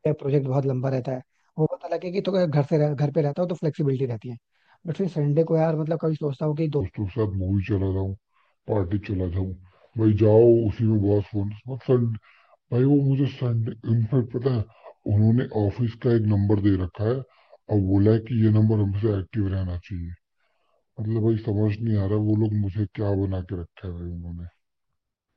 क्योंकि प्रोजेक्ट बहुत लंबा रहता है वो पता लगे कि तो अगर घर से रह, घर पे रहता हूँ तो फ्लेक्सिबिलिटी रहती है बट फिर संडे को यार मतलब कभी सोचता हूँ कि दोस्तों के साथ मूवी चला जाऊँ पार्टी चला जाऊँ भाई जाओ उसी में बहुत फोन मतलब संडे भाई वो मुझे संडे इनफेक्ट पता है उन्होंने ऑफिस का एक नंबर दे रखा है और बोला है कि ये नंबर हमेशा एक्टिव रहना चाहिए मतलब भाई समझ नहीं आ रहा वो लोग मुझे क्या बना के रखा है भाई उन्होंने